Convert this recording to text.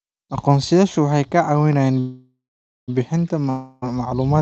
Aqoonsiyeyaashu waxay caawiyaan bixinta macluumaadka